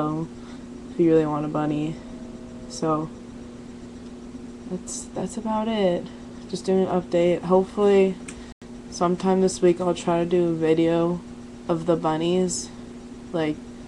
if you really want a bunny. So that's that's about it. Just doing an update. Hopefully sometime this week I'll try to do a video of the bunnies. Like